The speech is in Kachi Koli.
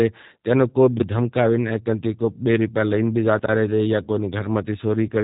یا کوئی گھر متھے سوری کرے